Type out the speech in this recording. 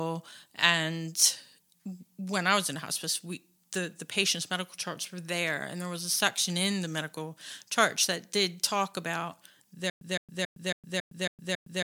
And when I was in hospice, we the, the patient's medical charts were there, and there was a section in the medical charts that did talk about their